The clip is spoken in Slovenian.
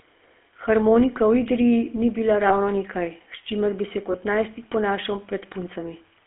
Harmonika v Idriji ni bila ravno nekaj, s čimer bi se kot najstnik ponašal pred puncami.